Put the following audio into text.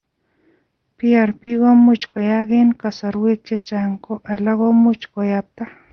Prp komuch koyaak eng' kasarwek chechang ko alak komuchi kiyapta